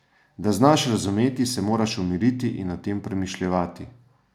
Da znaš razumeti, se moraš umiriti in o tem premišljevati.